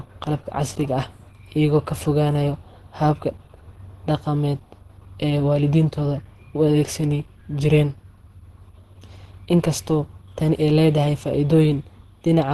qalabka casriga ah, iyagoo ka fogaanaya hababkii dhaqameed ee waalidiintood u adeegsan jireen. Inkastoo tani ay leedahay faa’iidooyin dhinaca